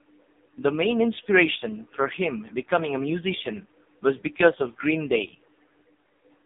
The main inspiration for him becoming a musician was because of Green Day.